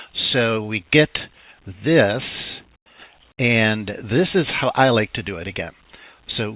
So we get this, and this is how I like to do it again. So